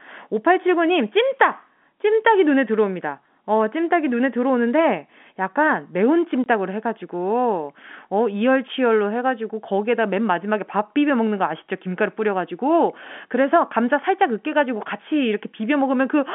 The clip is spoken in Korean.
5879님, 찜닭! 찜닭이 눈에 들어옵니다. 어, 찜닭이 눈에 들어오는데 약간 매운 찜닭으로 해가지고 어, 이열치열로 해가지고 거기에다 맨 마지막에 밥 비벼 먹는 거 아시죠? 김가루 뿌려가지고 그래서 감자 살짝 으깨가지고 같이 이렇게 비벼 먹으면 그 허,